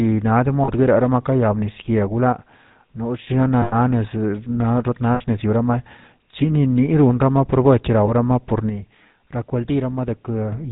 chinad modguela makaya bnis yegulaa, nosh shiananane nex xnax nonax yorama chini niru maprobecheraw amaporni rakwaldiarmadek